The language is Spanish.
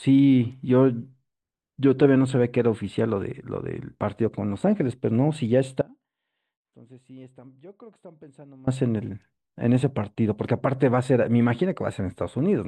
sí, yo, yo todavía no sabía que era oficial lo de, lo del partido con Los Ángeles, pero no, si ya está. más en el, en ese partido, porque aparte va a ser, me imagino que va a ser en Estados Unidos,